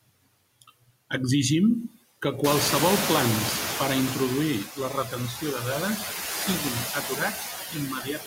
Exigim que qualssevol plans per a introduir la retenció de dades siguin aturats immediatament.